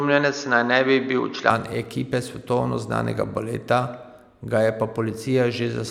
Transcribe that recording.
Osumljenec naj ne bi bil član ekipe svetovno znanega baleta, ga je pa policija že